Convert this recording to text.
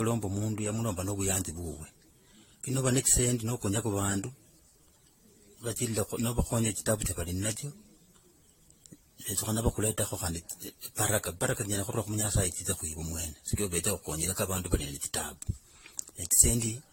yalomba mundu, yamulomba na obuyanzi bwibwe. Lakini nova zisendi nokonyako vandu, nivatsilila, navakonyako ne tsitaabu tsiavali nadzyo, vetsukaano vakuletrako khandi baraka. Baraka zinyela kutula mu nyasaye dzidze khuive mweno chigiraa kukonya sichraa wenyr kugonya vandu vave ne tsitaabu. Ne zisendi